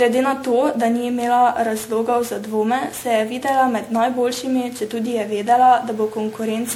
glede na to, da ni imela razlogov za dvome, se je videla med najboljšimi, četudi je vedela, da bo konkurenca